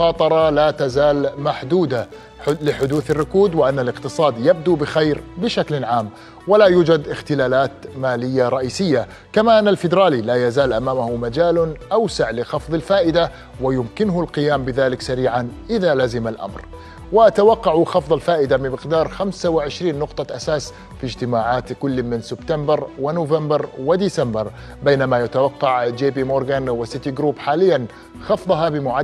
المخاطره لا تزال محدوده لحدوث الركود وأن الاقتصاد يبدو بخير بشكل عام ولا يوجد اختلالات مالية رئيسية كما أن الفيدرالي لا يزال أمامه مجال أوسع لخفض الفائدة ويمكنه القيام بذلك سريعا إذا لزم الأمر وأتوقع خفض الفائدة بمقدار 25 نقطة أساس في اجتماعات كل من سبتمبر ونوفمبر وديسمبر بينما يتوقع جي بي مورغان وسيتي جروب حاليا خفضها بمعدل